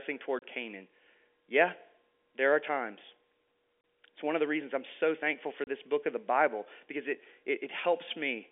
toward Canaan? Yeah, there are times. It's one of the reasons I'm so thankful for this book of the Bible because it, it, it helps me